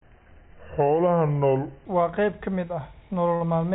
Xoolaha nool waa qayb ka mid ah nolol